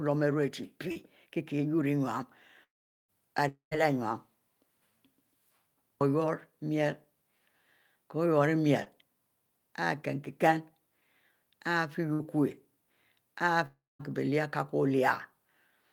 irue chie pie ire miel, k'o ure miel ari kin-kie kin ari lannu bie lyiel ari k'ow oleh